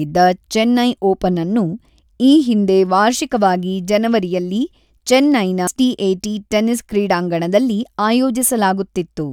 ಚೆನ್ನೈ ಓಪನ್ಅನ್ನು ಈ ಹಿಂದೆ ವಾರ್ಷಿಕವಾಗಿ ಜನವರಿಯಲ್ಲಿ ಚೆನ್ನೈನ ಎಸ್‌.ಡಿ.ಎ.ಟಿ. ಟೆನಿಸ್ ಕ್ರೀಡಾಂಗಣದಲ್ಲಿ ಆಯೋಜಿಸಲಾಗುತ್ತಿತ್ತು.